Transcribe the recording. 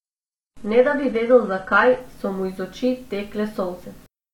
Ne da bi vedel zakaj, so mu iz oči tekle solze.